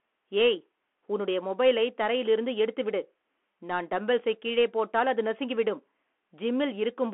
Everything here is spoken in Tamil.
ஏய், உன்னுடைய மொபைலை தரையிலிருந்து எடுத்துவிடு, நான் டம்பெல்ஸைக் கீழே போட்டால் அது நசுங்கி விடும், ஜிம்மில் இருக்கும்போது